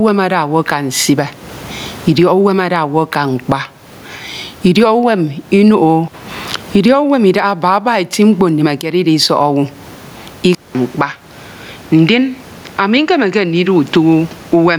uivem ada uiuem aka nsǐbe, idwi wuem ada oini aka mkpa, iḏiọk wmem idakha baba eti mkpa ndune Nied idiisọk oma akan mrpa aidin ami nkemeke